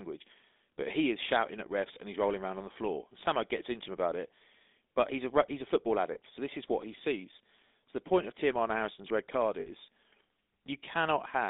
language, but he is shouting at refs and he's rolling around on the floor. And Samo gets into him about it, but he's a he's a football addict, so this is what he sees. So the point of Teimana Harrison's red card is, you cannot